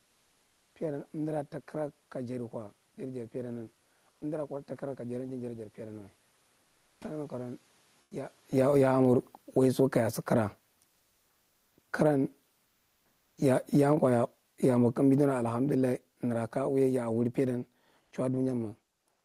amdara ta kara kajadi kwa jadi jadi paidanan. Amdara kuɗa ta kara kajadan, jada jadi paidan wa ka naga nankaro’an, ya- ya- ya har waiso kaya sa kara. Karan, ya- ya’an kwa yaa mwa mambir danawa’a alahamdullahi, nara kaya uian ya a wuri paidan chu a dunyan ma,